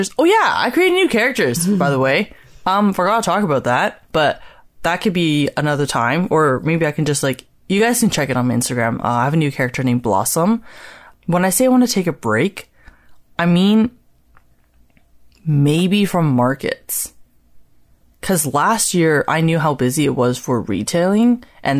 Oh, yeah, I created new characters, by the way. Um, forgot to talk about that, but that could be another time, or maybe I can just like, you guys can check it on my Instagram. Uh, I have a new character named Blossom. When I say I want to take a break, I mean, maybe from markets. Because last year I knew how busy it was for retailing, and